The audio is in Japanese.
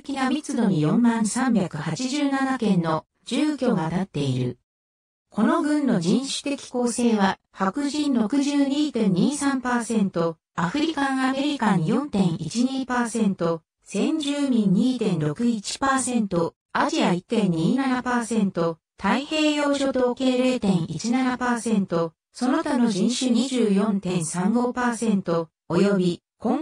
的な密度に4万387件の住居が建っている。この軍の人種的構成は白人62.23%、アフリカンアメリカン4.12%、先住民2.61%、アジア1.27%、太平洋諸島系0.17%、その他の人種24.35%、及び、根